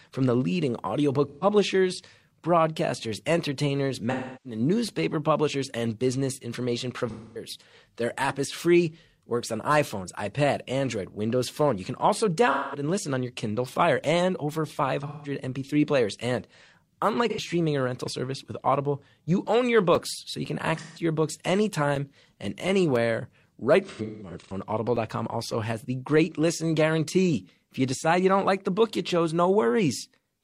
from the leading audiobook publishers, broadcasters, entertainers, and newspaper publishers and business information providers. Their app is free Works on iPhones, iPad, Android, Windows Phone. You can also download and listen on your Kindle Fire and over 500 MP3 players. And unlike streaming or rental service with Audible, you own your books, so you can access your books anytime and anywhere right from your smartphone. Audible.com also has the great listen guarantee. If you decide you don't like the book you chose, no worries.